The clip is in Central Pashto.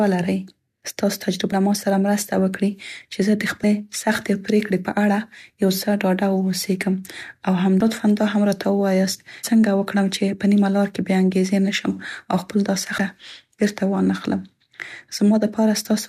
لری، ستاسو تجربه له ماسره مرسته وکړي چې زه د خپلې سختې پریکړې په اړه یو څه ډاډه واوسیګم. او همدرانګه لطفاً دا هم راته ووایاست څنګه وکړم چې په نیمه لار کې بې انګیزې نشم؟ او خپل دا سخته بیرته وانخلم. زما دپاره ستاسو